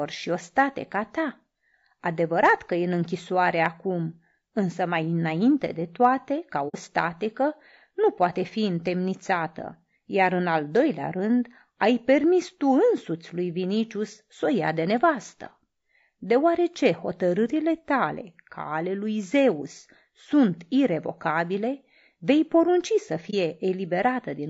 și o state ca ta. Adevărat că e în închisoare acum, însă mai înainte de toate, ca o statică, nu poate fi întemnițată, iar în al doilea rând, ai permis tu însuți lui Vinicius să o ia de nevastă. Deoarece hotărârile tale, ca ale lui Zeus, sunt irevocabile, vei porunci să fie eliberată din